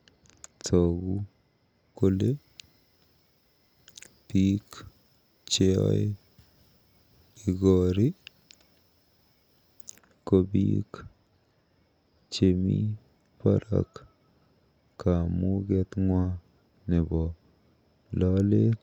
Toogu kole biik cheoe igori ko biik chemi barak kamugetng'wa nebo lolet